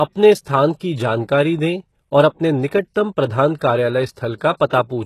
अपने स्थान की जानकारी दें और अपने निकटतम प्रधान कार्यालय स्थल का पता